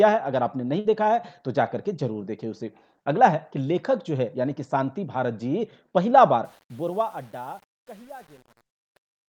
किया है अगर आपने नहीं देखा है तो जाकर के जरूर देखें उसे अगला है कि लेखक जो है यानी कि शांति भारत जी पहला बार बोरवा अड्डा कहिया गेल रहत मतलब किस समय